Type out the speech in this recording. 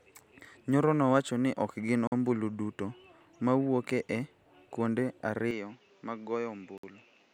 Nyoro nowacho ni ok gin ombulu duto ma wuok e kuonde ariyo mag goyo ombulu